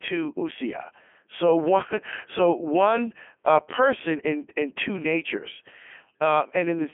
two ousia. So one, so one uh, person in in two natures, uh, and in the